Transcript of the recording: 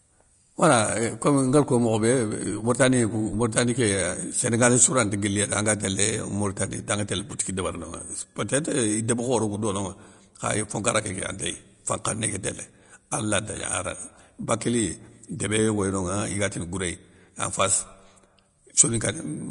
Wala euuh kom nguér ko mokho bé, mourtanien ni kou mourtanie ké sénégalé sou ranta guili yéré anga télé mourtanie tanŋa télé boutik débéri nonŋa éss peu tétre i déb khoro kou dononŋa, kha i fonkara kéké antéy, fankhané ké télé, alanté gnana arana, bakéli débé yogoya nonŋa igatini gouréy, en face soninka mboutiki